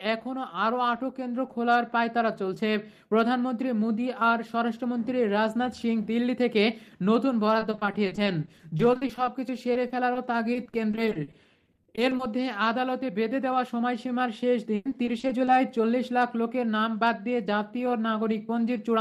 এখনও আরও আটক কেন্দ্র খোলার পায়তারা চলছে প্রধানমন্ত্রী মোদী আর স্বরাষ্ট্রমন্ত্রী রাজনাথ সিং দিল্লি থেকে নতুন বরাদ্দ পাঠিয়েছেন জলদি সব কিছু সেরে ফেলারও তাগিদ কেন্দ্রের এর মধ্যে আদালতে বেঁধে দেওয়া সময়সীমার শেষ দিন তিরিশে জুলাই চল্লিশ লাখ লোকের নাম বাদ দিয়ে জাতীয় নাগরিক পঞ্জির